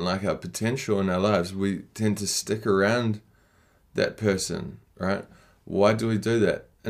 like our potential in our lives, we tend to stick around that person, right? Why do we do that?